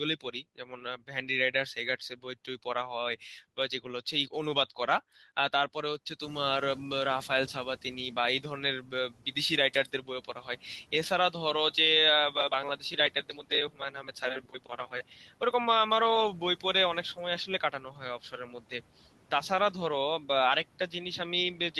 পড়ি যেমন handy rider সেগার্টসের বই টই পড়া হয় বা যেগুলো হচ্ছে ই- অনুবাদ করা আহ, তারপরে হচ্ছে তোমার উম, রাফায়েল সাবাতিনি বা এই ধরনের ব- বিদেশি রাইটারদের বই পড়া হয় এছাড়া ধরো যে আহ, বা- বাংলাদেশি রাইটারদের মধ্যে হুমায়ুন আহমেদ স্যারের বই পড়া হয় ওরকম আমারও বই পড়ে অনেক সময় আসলে কাটানো হয় অবসরের মধ্যে তাছাড়া ধরো বা আরেকটা জিনিস আমি বে-